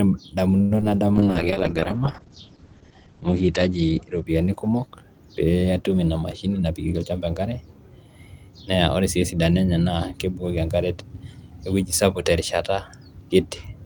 indamunot nadamu naa keeta gharama amu kiitaji iropiyiani kumok pee atum ina mashini napikieki olchamba enkare neya ore sii esidano enye naa kebukoki enkare ewueji sapuk terishata kiti.